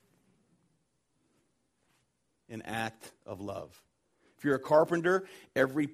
An act of love. If you're a carpenter, every